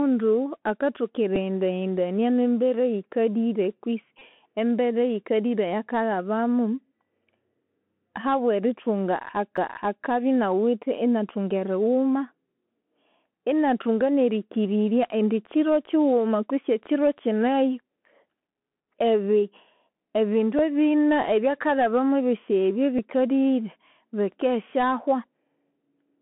Omundu akathoka erighendaghendania nembera eyikalire kwisi embera eyikalire eyakalhabamu, habwa erithunga, akabya inawithe inathunga erighuma, inathunga nerikirirya indi ekyiro kyighuma kwisi ekyiro kyineyu, ebi- ebindu ebina ebyakalhabamu ebyisi ebi ebikalire, bikendisyahwa